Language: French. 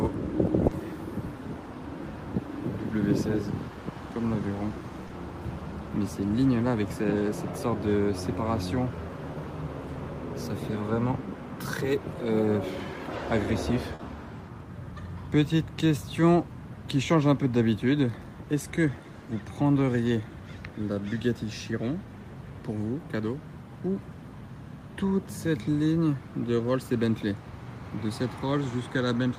comme Mais ces lignes-là, avec cette, sorte de séparation, ça fait vraiment très euh, agressif. Petite question qui change un peu d'habitude. Est-ce que vous prendriez la Bugatti Chiron pour vous, cadeau, ou toute cette ligne de Rolls et Bentley De cette Rolls jusqu'à la Bentley,